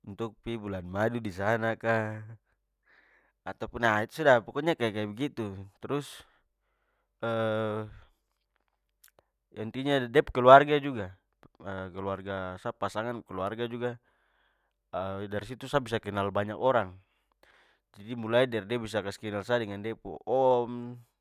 Untuk pi bulan madu disana ka, atau pun itu sudah, pokoknya kaya-kaya begitu. Trus intinya de pu keluarga juga keluarga sap pasangan pu keluarga juga. Dari situ sa bisa kenal banyak orang. Jadi, mulai dari de bisa kasih kenal sa dengan de punya om,